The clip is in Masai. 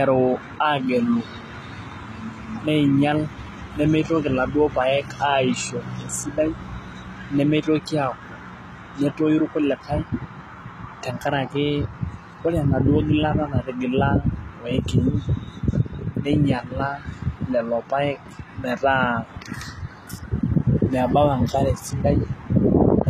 aagelu neing'ial nemeitoki oladuoo paek aisho esidai, nemeitoki aaku, netoyu irkulikae, tenkaraki ore enaduoo gilata natigila, oyekenyi, neing'iala lelo paek, metaa mebau enkare sidai.